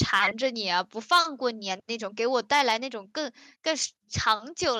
缠着你啊，不放过你啊那种，给我带来那种更更长久